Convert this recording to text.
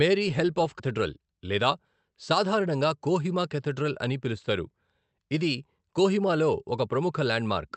Mary help of cathedral లేదా సాధారణంగా Kohima cathedral అని పిలుస్తారు, ఇది కొహిమాలో ఒక ప్రముఖ ల్యాండ్మార్క్.